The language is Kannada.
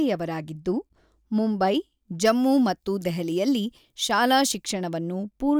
ದೆಹಲಿಯವರಾಗಿದ್ದು, ಮುಂಬೈ, ಜಮ್ಮು ಮತ್ತು ದೆಹಲಿಯಲ್ಲಿ ಶಾಲಾ ಶಿಕ್ಷಣವನ್ನು